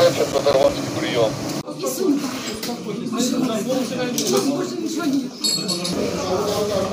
Кравченко, Дарвонский прием.